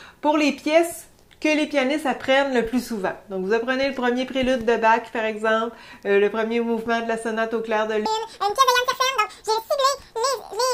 pour les pièces que les pianistes apprennent le plus souvent. Donc, vous apprenez le premier prélude de Bach, par exemple, euh, le premier mouvement de la sonate au clair de lune, euh, une pièce de Yann Tiersen. Donc, j'ai ciblé les, les